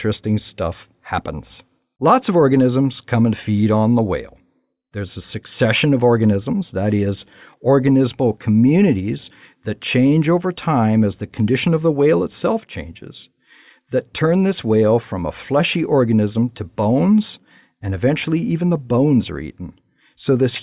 interesting stuff happens. Lots of organisms come and feed on the whale. There's a succession of organisms, that is, organismal communities that change over time as the condition of the whale itself changes, that turn this whale from a fleshy organism to bones, and eventually even the bones are eaten. So, this